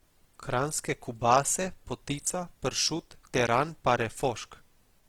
Kranjske kubase, potica, pršut, teran pa refošk.